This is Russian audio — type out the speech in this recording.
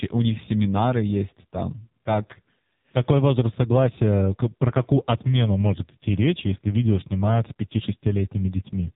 у них семинары есть там, как... Какой возраст согласия, про какую отмену может идти речь, если видео снимают с 5-6-летними детьми?